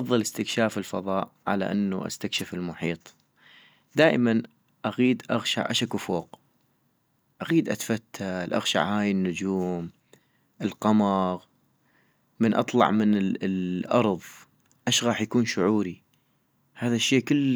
استكشاف الفضاء على انو استكشف المحيط -دائما اغيد اغشع اشكو فوق، اغيد اتفتل، اغشع هاي النجوم، القمغ، من اطلع من الارض اش غاح يكون شعوري؟ هذا الشي